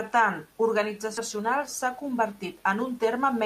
tant, organització internacional s'ha convertit en un terme